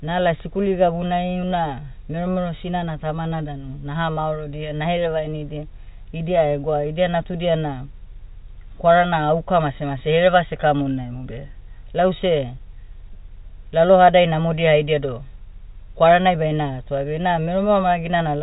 Nala sikuli gabunai una, meromero sinana tamana danu, naha maorodia nahereva henidia. Idia egwa idia natudia na, kwarana auka masemase hereva sekamonaimu beh, lause, lalohadai namodia haidia doh, kwaranai baina atoa bena meromero maragina na